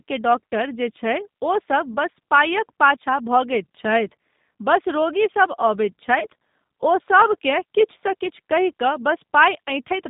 के डॉक्टर जे छै ओसब बस पाइक पाछा भगैत छथि, बस रोगीसब अबैत छथि, ओ सबकेँ किछुसँ किछु कहि कऽ बस पाइ ऐंठैत